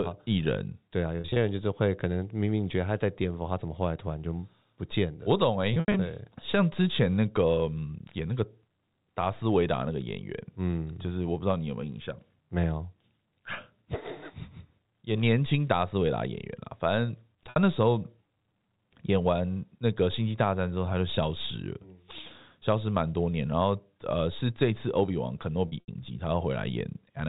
艺人？对啊，有些人就是会可能明明觉得他在巅峰，他怎么后来突然就不见了？我懂哎，因为像之前那个演那个达斯维达那个演员，嗯，就是我不知道你有没有印象？没有。演年轻达斯维拉演员啦，反正他那时候演完那个星际大战之后，他就消失了，消失蛮多年。然后呃，是这次欧比王肯诺比影集，他要回来演